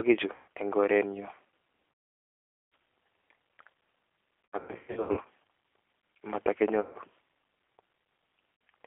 en korenyun motokinyoru.